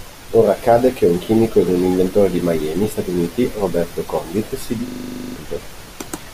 Ora accade che un chimico ed un inventore di Miami (Stati Uniti), Roberto Condit, si dichiara pronto…